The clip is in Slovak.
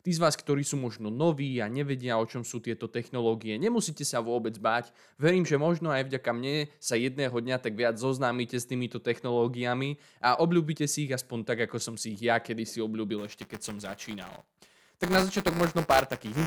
Tí z vás, ktorí sú možno noví a nevedia, o čom sú tieto technológie, nemusíte sa vôbec báť. Verím, že možno aj vďaka mne sa jedného dňa tak viac zoznámite s týmito technológiami a obľúbite si ich aspoň tak, ako som si ich ja kedysi obľúbil ešte keď som začínal. Tak na začiatok možno pár takých